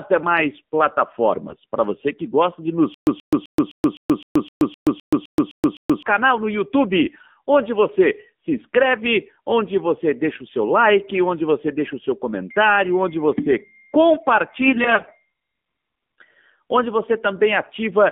demais plataformas, para você que gosta de nos canal no YouTube, onde você se inscreve, onde você deixa o seu like, onde você deixa o seu comentário, onde você compartilha, onde você também ativa